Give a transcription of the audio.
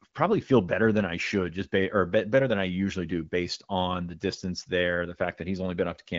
probably feel better than i should just be or be, better than i usually do based on the distance there the fact that he's only been up to